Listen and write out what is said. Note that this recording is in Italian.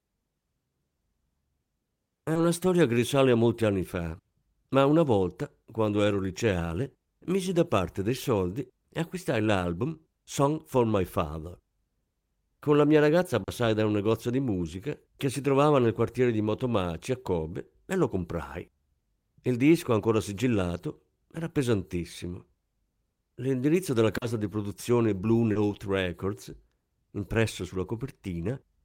È una storia che risale a molti anni fa, ma una volta, quando ero liceale, misi da parte dei soldi e acquistai l'album Song for My Father. Con la mia ragazza passai da un negozio di musica che si trovava nel quartiere di Motomaci a Kobe e lo comprai. Il disco, ancora sigillato, era pesantissimo. L'indirizzo della casa di produzione Blue Note Records Impresso sulla copertina